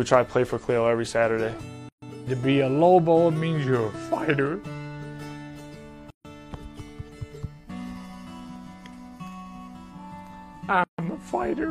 we try to play for Cleo every Saturday. To be a Lobo means you're a fighter. I'm a fighter.